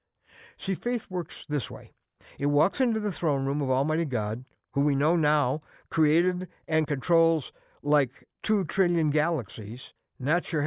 See, faith works this way. It walks into the throne room of Almighty God, who we know now created and controls like two trillion galaxies, and that's your